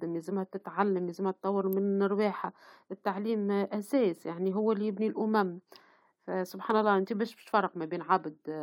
لازمها تتعلم لازمها تطور من رواحها، التعليم أساس يعني هو اللي يبني الأمم، آآ سبحان الله أنت باش تفرق ما بين عابد